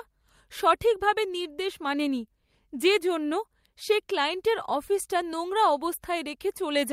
সঠিকভাবে নির্দেশ মানেনি যে জন্য সে ক্লায়েন্টের অফিসটা নোংরা অবস্থায় রেখে চলে